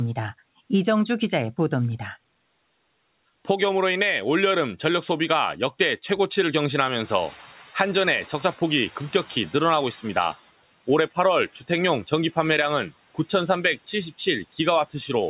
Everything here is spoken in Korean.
이정주 기자의 보도입니다. 폭염으로 인해 올여름 전력 소비가 역대 최고치를 경신하면서 한전의 적자폭이 급격히 늘어나고 있습니다. 올해 8월 주택용 전기 판매량은 9,377 기가와트 시로